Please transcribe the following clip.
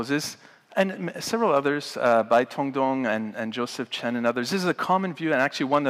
and several others uh, Bai Tongdong and, and Joseph Chan and others, this is a common view and actually one that